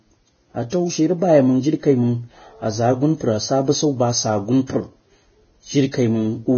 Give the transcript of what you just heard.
atau she rag ba yeimang jiri kaimanf a za agunpar a ba sabau asah asumpar jiri kai manf jiri